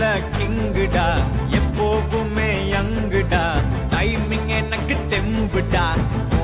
கிங்குடா